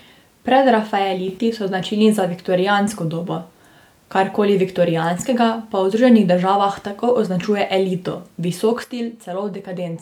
Predrafaeliti so značilni za viktorijansko dobo, kar koli viktorijanskega pa v Združenih državah takoj označuje elito, visok stil, celo dekadenco.